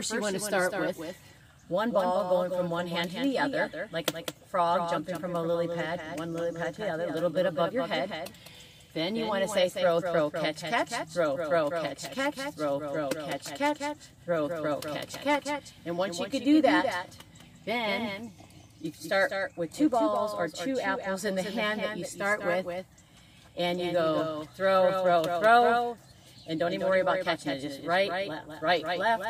First you want to start with one ball going from one hand to the other like a frog jumping from a lily pad, one lily pad to the other, a little bit above your head. Then you want to say throw, throw, catch, catch, throw, throw, catch, catch, throw, throw, catch, catch, throw, throw, catch, catch. And once you could do that, then you start with two balls or two apples in the hand that you start with and you go throw, throw, throw, and don't even worry about catching it. Just right, left, right,